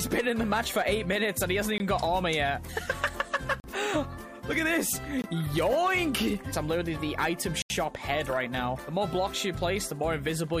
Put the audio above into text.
been in the match for eight minutes and he hasn't even got armor yet. Look at this! Yoink! I'm literally the item shop head right now. The more blocks you place, the more invisible